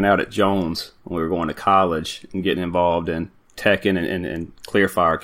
out at Jones when we were going to college and getting involved in Tekken and, and, and Kleerfyre